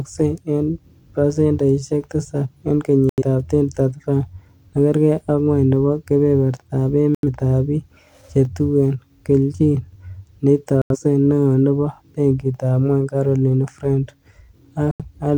en pasendeisiek tisap en kenyitab 2035,nekergei ak ngwony nebo kebebertab emet ab bik che tuen-kelchin neitokse,''Neo nebo benkitab ngwony Caroline Freund ak